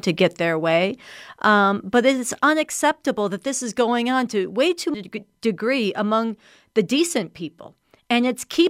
to get their way. Um, but it's unacceptable that this is going on to way too de- degree among the decent people. And it's